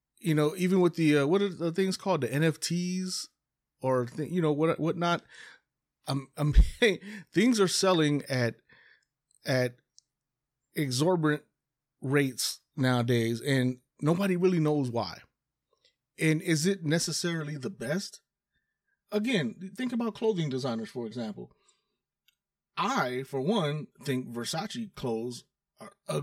you know, even with the uh, what are the things called the NFTs or th- you know what what not. I'm, I'm things are selling at at exorbitant rates nowadays, and nobody really knows why. And is it necessarily the best? Again, think about clothing designers, for example. I, for one, think Versace clothes are